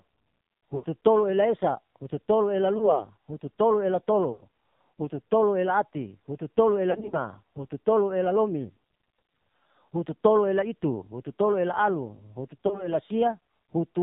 hututoloela esa, hututoloela lua, hututoloela tolo, hututoloela ati, hututoloela nima, hututoloela lomi, hututoloela itu, hututoloela alu, hututoloela sia,